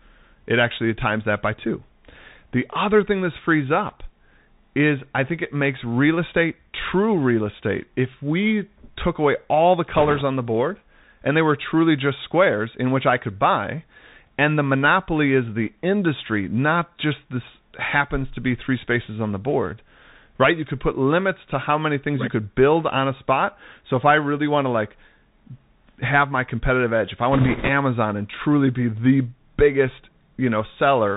it actually times that by two. The other thing this frees up is I think it makes real estate true real estate. If we took away all the colors on the board and they were truly just squares in which I could buy, and the monopoly is the industry, not just this happens to be three spaces on the board. Right? You could put limits to how many things right. you could build on a spot. So if I really want to like have my competitive edge, if I want to be Amazon and truly be the biggest you know seller